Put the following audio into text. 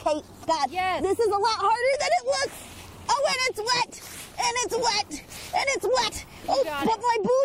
Okay. God. Yes. This is a lot harder than it looks. Oh, and it's wet. And it's wet. And it's wet. You oh, but it. my booty,